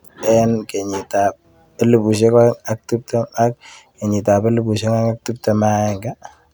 eng' kenyit ab 2020/2021